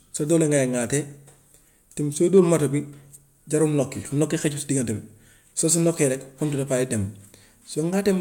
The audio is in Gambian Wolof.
sa doole ngay ŋaatee tamit sooy dóor marto bi jarul nokki, nokki xjul si diggante bi, soo si nokkee rek pont dafay dem, soo ŋaatee